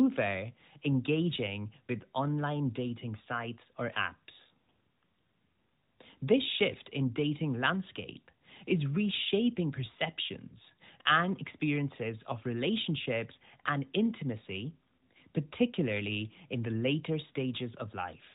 over engaging with online dating sites or apps. This shift in dating landscape is reshaping perceptions and experiences of relationships and intimacy, particularly in the later stages of life.